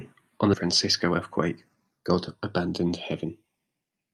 on the Francisco earthquake, God abandoned Heaven.